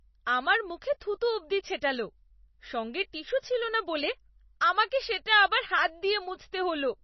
আমার মুখে থুতু অবধি ছেটাল। সঙ্গে টিস্যু ছিলনা না বলে আমাকে সেটা আবার হাত দিয়ে মুছতে হল!